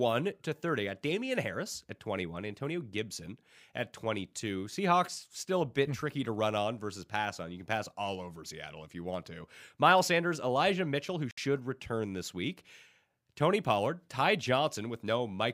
to 30. Got Damien Harris at 21, Antonio Gibson at 22. Seahawks still a bit hmm. tricky to run on versus pass on. You can pass all over Seattle if you want to. Miles Sanders, Elijah Mitchell, who should return this week. Tony Pollard, Ty Johnson with no Michael